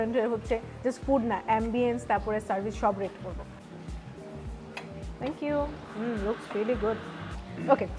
হচ্ছে just food না ambience তারপরে সার্ভিস সব রেট করবো thank you looks really good okay